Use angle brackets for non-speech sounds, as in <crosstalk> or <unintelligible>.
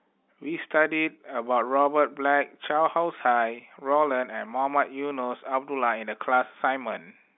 we studied about Robert Black Chow <unintelligible> Roland and Mohamed Eunos Abdullah in the class assignment